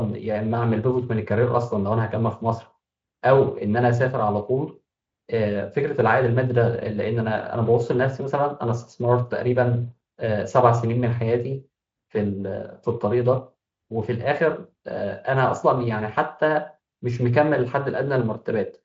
يا إما أعمل بيفوت من الكارير أصلا لو أنا هكمل في مصر او ان انا اسافر على طول آه، فكره العائد المادي ده لان انا انا ببص لنفسي مثلا انا استثمرت تقريبا آه، سبع سنين من حياتي في ال- في الطريق ده وفي الاخر آه، انا اصلا يعني حتى مش مكمل الحد الادنى للمرتبات